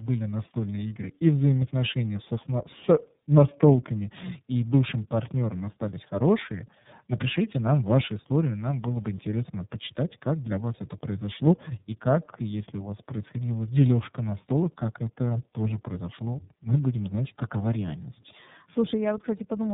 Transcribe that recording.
были настольные игры и взаимоотношения со, с настолками и бывшим партнером остались хорошие, напишите нам вашу историю, нам было бы интересно почитать, как для вас это произошло и как, если у вас происходила дележка настолок, как это тоже произошло. Мы будем знать, какова реальность. Слушай, я вот, кстати, подумала,